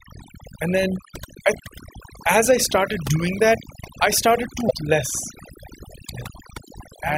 And then I as I started doing that, I started to less. Yeah